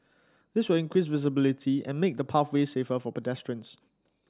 this will increase visibility and make the pathway safer for pedestrians